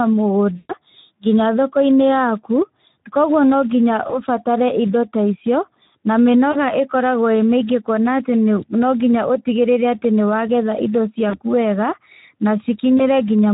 mũgũnda nginya thoko-inĩ yaku. Koguo no nginya ũbatare indo ta icio na mĩnoga ĩkoragwo ĩmĩingĩ kuona atĩ no nginya ũtigĩrĩre atĩ nĩ wagetha indo ciaku wega na cikinyĩre nginya